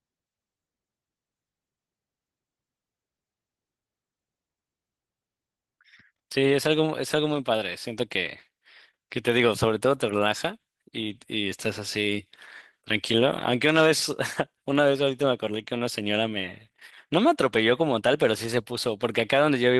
Sí, es algo, es algo muy padre. Siento que, que te digo, sobre todo te relaja y, y estás así tranquilo. Aunque una vez, una vez ahorita me acordé que una señora me, no me atropelló como tal, pero sí se puso, porque acá donde yo vivo